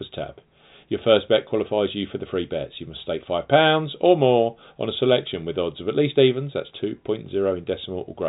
tab. Your first bet qualifies you for the free bets. You must stake £5 or more on a selection with odds of at least evens, that's 2.0 in decimal or